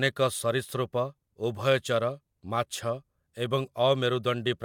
ଅନେକ ସରୀସୃପ, ଉଭୟଚର, ମାଛ ଏବଂ ଅମେରୁଦଣ୍ଡୀ